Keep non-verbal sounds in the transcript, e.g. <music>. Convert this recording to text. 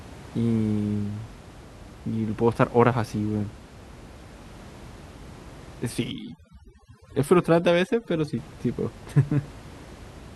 Y puedo estar horas así, weón. Eh, Sí, es frustrante a veces, pero sí, tipo <laughs>